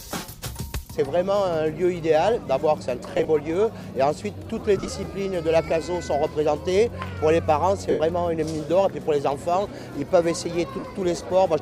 c'est vraiment un lieu idéal. D'abord, c'est un très beau lieu. Et ensuite, toutes les disciplines de la CASO sont représentées. Pour les parents, c'est vraiment une mine d'or. Et puis pour les enfants, ils peuvent essayer tous les sports. Moi, je